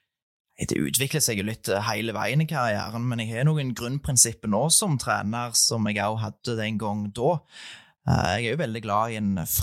Det utvikler seg jo litt eh, hele veien i karrieren, men jeg har noen grunnprinsipper nå som trener som jeg også hadde den gang da. Eh, jeg er jo veldig glad i en